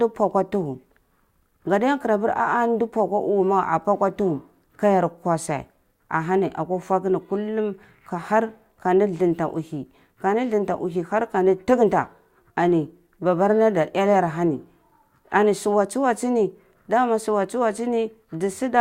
mbwa akwa tuhum ka ya kwaseh anah hani akara fukwu kulum ka har ka di tulanta uhi kandi thlanta uhi ka har ka ndi thugunta ani baba na adah eneyar ahani ani su watsu watsu ni dama su watsu watsu ni zi suda